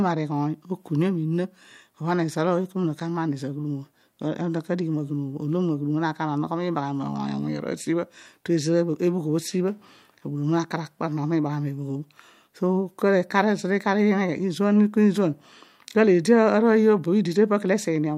ari ighoony, ni ina tebhugh sibha, aghudum obho na kar akpar mikanya, so teezo olo ikar izuen, ineghe kol eedi arooy obo bho idi ke pakala esiniom